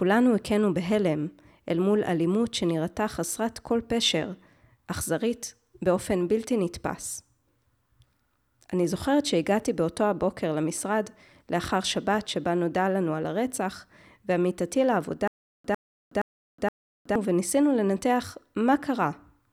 כולנו הכינו בהלם אל מול אלימות שנראתה חסרת כל פשר, אכזרית באופן בלתי נתפס. אני זוכרת שהגעתי באותו הבוקר למשרד לאחר שבת שבה נודע לנו על הרצח, ועמיתתי לעבודה וניסינו לנתח מה קרה,